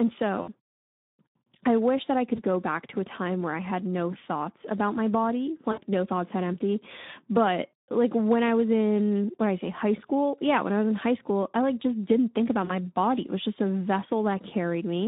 And so I wish that I could go back to a time where I had no thoughts about my body, like no thoughts head empty. But like when I was in, what I say, high school? Yeah, when I was in high school, I like just didn't think about my body. It was just a vessel that carried me